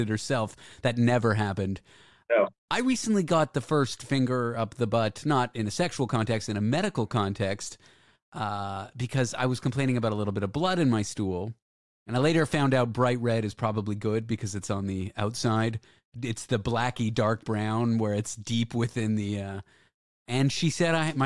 it herself. That never happened. No. I recently got the first finger up the butt, not in a sexual context, in a medical context, uh, because I was complaining about a little bit of blood in my stool. And I later found out bright red is probably good because it's on the outside. It's the blacky dark brown where it's deep within the. Uh, and she said, I my